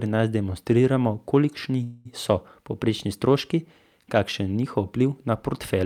pri nas demonstriramo, kolikšni so povprečni stroški, kakšen je njihov vpliv na portfelj.